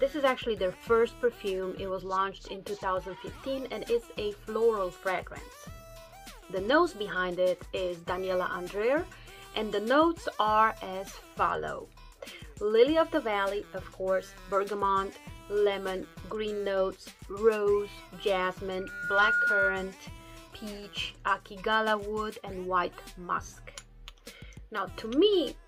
this is actually their first perfume. It was launched in 2015 and it's a floral fragrance. The nose behind it is Daniela Andrier and the notes are as follow lily of the valley, of course, bergamot, lemon, green notes, rose, jasmine, blackcurrant, peach, akigala wood, and white musk. Now, to me,